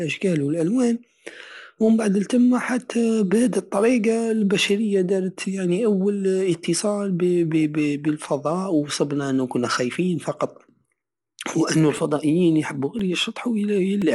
اشكال والالوان ومبعد لتمة حتى بهاد الطريقة البشرية دارت يعني اول اتصال ب ب- بالفضاء وصبنا انو كنا خايفين فقط وخو ان الفضائين يحبو غير يشطحو ويلعبو